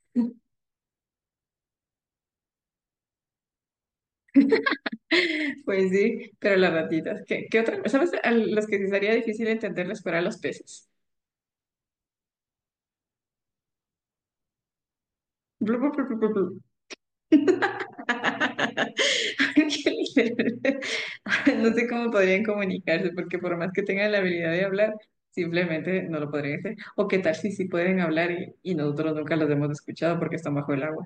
Pues sí, pero las ratitas, ¿qué, qué otra? ¿Sabes? A los que sí sería difícil entenderles fuera a los peces. Blu, blu, blu, blu, blu, blu. Ángel, No sé cómo podrían comunicarse, porque por más que tengan la habilidad de hablar, simplemente no lo podrían hacer. O qué tal si sí pueden hablar y, y nosotros nunca los hemos escuchado porque están bajo el agua.